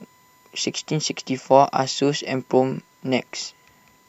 sixteen sixty four Asus and Propnex